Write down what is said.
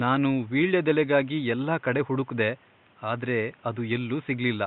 ನಾನು ವೀಳ್ಯದೆಲೆಗಾಗಿ ಎಲ್ಲಾ ಕಡೆ ಹುಡುಕ್ದೆ, ಆದ್ರೆ ಅದು ಎಲ್ಲೂ ಸಿಗ್ಲಿಲ್ಲ.